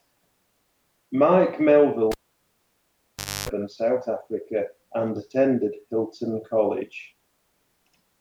Mike Melvill Durban, South Africa and attended Hilton College.